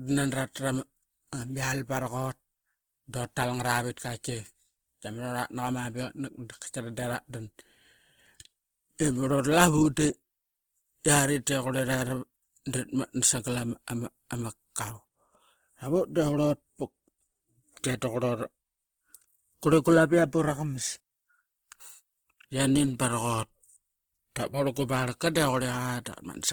da tatrama ial baraqut doratel ngat avit qaiti tamat uranaq ama biqitnak da qaitira de ratdan. Emurl uralavu de iari de qurlira dratmatna sagal ama kaaka da vot de qurlut puk. Duqurlara, qurli gulaviam puraqamas di iana nin baraqut dap qarl gu barlka de qurliqa da qatmatna